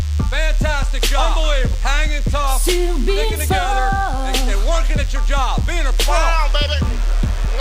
the job. Unbelievable. Hanging tough, sticking together, and, and, working at your job, being a pro. Wow, baby.